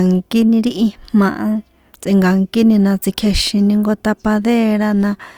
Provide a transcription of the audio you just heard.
ri ijma̱ a tse̱nka̱nkíni na tsikjéxini jnko tapadera na